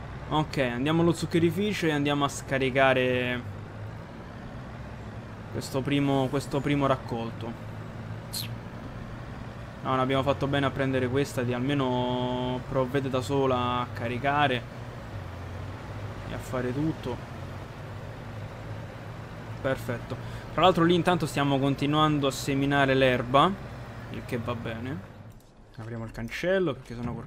Ok, andiamo allo zuccherificio e andiamo a scaricare questo primo, questo primo raccolto. No, non abbiamo fatto bene a prendere questa di almeno provvede da sola a caricare e a fare tutto. Perfetto. Tra l'altro lì intanto stiamo continuando a seminare l'erba, il che va bene. Apriamo il cancello perché sennò col